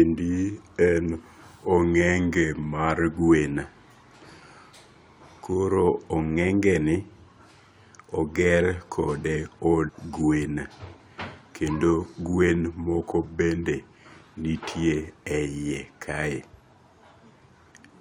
en onge'ge mar gwen, koro onge'geni oger kod gwen, kendo gwen moko bende nitiere e yie kanye